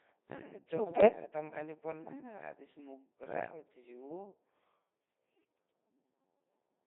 Chokpe ve tomkan ipon me waia simuk ra.